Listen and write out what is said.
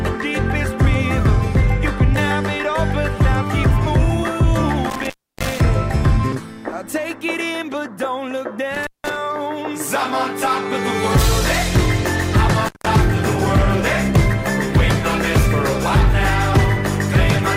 Take it in, but don't look down. Cause I'm on top of the world, eh? I'm on top of the world, eh? Waiting on this for a while now. Paying my